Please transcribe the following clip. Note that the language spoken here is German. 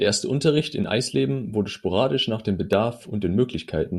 erste Unterricht in Eisleben wurde sporadisch nach dem Bedarf und den Möglichkeiten